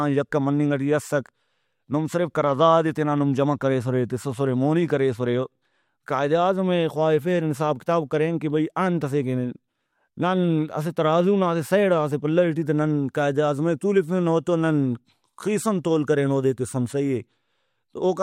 یکہ morning T اسک نم صرف قرارداد ئے تینا نم جمع کریسُرے تسسرے مونی کریسُرے قائد اعظم ئے خواہفین حساب کتاب کرین کہ بھئی انتسے کہ نن اسہ ترازو نا اسہ سیڈ آ اسہ پلڑ ٹی تہ نن قائد اعظم ئے تولفین اوتون خیسُن تول کرین اودے تسُن سہی اے۔ تو اوکان